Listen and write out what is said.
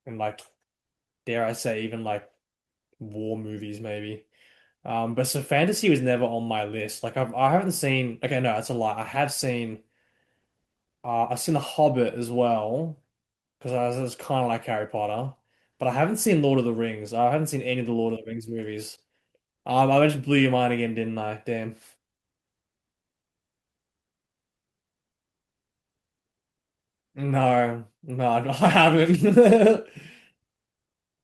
and like, dare I say, even like war movies maybe. Um, but so fantasy was never on my list. Like I've I haven't seen. Okay, no, that's a lie. I have seen. Uh, I've seen The Hobbit as well because I was, it's kind of like Harry Potter, but I haven't seen Lord of the Rings. I haven't seen any of the Lord of the Rings movies. Um, I just blew your mind again, didn't I? Damn. No, no, no, I haven't.